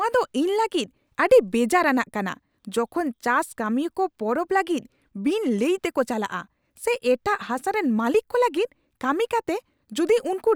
ᱫᱚ ᱤᱧ ᱞᱟᱹᱜᱤᱫ ᱟᱹᱰᱤ ᱵᱮᱡᱟᱨᱟᱱᱟᱜ ᱠᱟᱱᱟ ᱡᱚᱠᱷᱚᱱ ᱪᱟᱥ ᱠᱟᱹᱢᱤᱭᱟᱹ ᱠᱚ ᱯᱚᱨᱚᱵ ᱞᱟᱹᱜᱤᱫ ᱵᱤᱱ ᱞᱟᱹᱭᱛᱮᱠᱚ ᱪᱟᱞᱟᱜᱼᱟ ᱥᱮ ᱮᱴᱟᱜ ᱦᱟᱥᱟᱨᱮᱱ ᱢᱟᱹᱞᱤᱠ ᱠᱚ ᱞᱟᱹᱜᱤᱫ ᱠᱟᱹᱢᱤ ᱠᱟᱛᱮ ᱡᱩᱫᱤ ᱩᱱᱠᱩ